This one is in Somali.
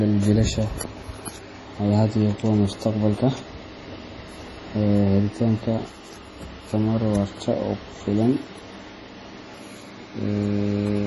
filan jiilasha hadda iyo kuwa mustaqbalka.